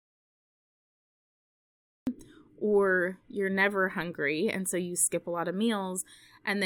or you're never hungry. And so you skip a lot of meals. And